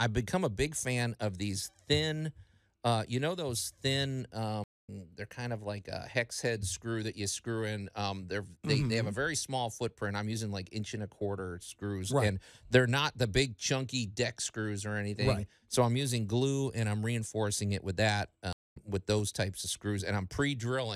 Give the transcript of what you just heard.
I've become a big fan of these thin uh, you know those thin, um, they're kind of like a hex head screw that you screw in. Um, they're they, mm-hmm. they have a mm-hmm. very small footprint. I'm using like inch and a quarter screws, right. and they're not the big chunky deck screws or anything. Right. So I'm using glue and I'm reinforcing it with that, um, with those types of screws, and I'm pre-drilling